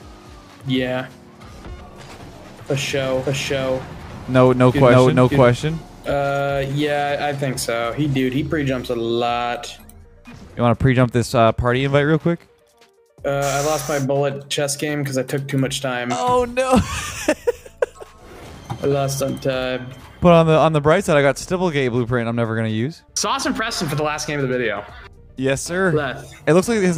Yeah. A show. No, no dude. question. Uh, yeah, I think so. He, dude, he pre jumps a lot. You want to pre-jump this uh, party invite real quick? Uh, I lost my bullet chess game because I took too much time. Oh no! I lost on time. But on the on the bright side, I got Stipplegate blueprint. I'm never gonna use. Sauce and Preston for the last game of the video. Yes, sir. Left. It looks like his